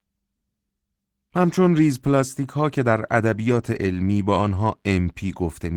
همچون ریز پلاستیک ها که در ادبیات علمی با آنها MP گفته می